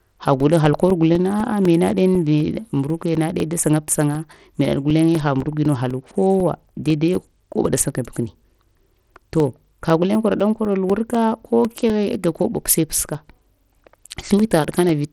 ha-hal kwor guleŋna a'a mena ɗe ndiɗa mburukina ɗe eh da seŋabta saŋa, meɗaɗ guleŋe ha mburukinwo haɗu kowa dai-daiya koɓa da saŋeb kəni to kəgh gulen kwaraɗan-kwaral wurka, ko keghe ga koɓo pəse-pəska, sləwitghaɗ kana